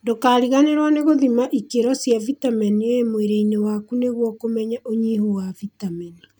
Ndũkariganĩrwo nĩ gũthima ikĩro cia vitamin A mwirĩ-inĩ waku nĩguo kũmenya ũnyihu wa vitameni